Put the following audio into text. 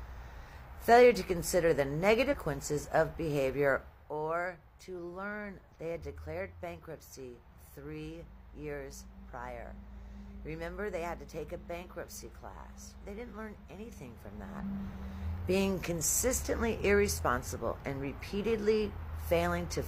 Failure to consider the negative consequences of behavior or to learn They had declared bankruptcy three years prior. Remember, they had to take a bankruptcy class. They didn't learn anything from that. Being consistently irresponsible and repeatedly failing to